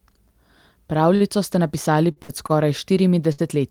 Pravljico ste napisali pred skoraj štirimi desetletji...